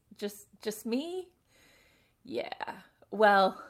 just just me? Yeah. Well,